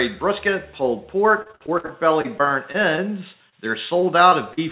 grade brisket, pulled pork, pork belly burnt ends. They're sold out of beef